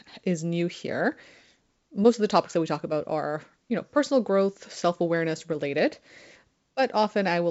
is new here, most of the topics that we talk about are you know, personal growth, self awareness related. But often I will